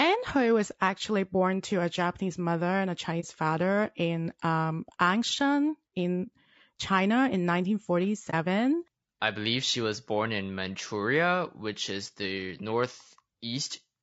Anne Ho was actually born to a Japanese mother and a Chinese father in um, Anshan in China in 1947. I believe she was born in Manchuria, which is the northeast